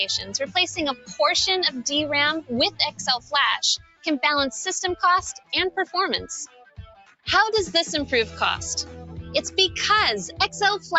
replacing a portion of DRAM with XL Flash can balance system cost and performance. How does this improve cost? It's because XL